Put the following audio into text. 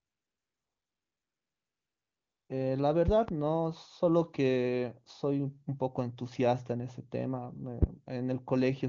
Eh, la verdad, no, solo que soy un un poco entusiasta en ese tema. me- en el colegio